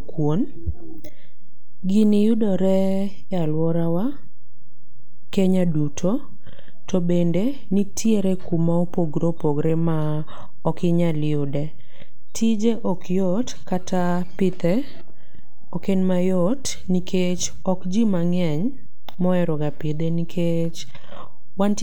kuon. Gini yudore alworawa Kenya duto, to bende nitiere kuma opogore opogore ma ok inyal yude, tije ok yot kata pidhe ok en mayot nikech ok ji mang'eny moheroga pidhe nikech wantiere